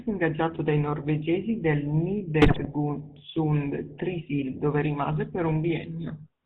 fu ingaggiato dai norvegesi del Nybergsund-Trysil, dove rimase per un biennio.